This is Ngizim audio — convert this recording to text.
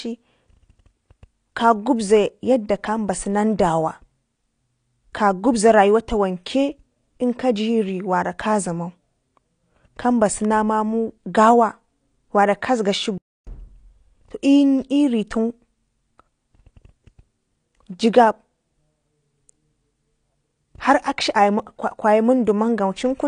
ka gubze yadala kan basu nan dawa ka gubza rayuwa ta wanke kajiwara ka zamau kan basu na mamu gawa wara kazgakshi i'rit un jibag har akshi aye wunduwa mangaucin kun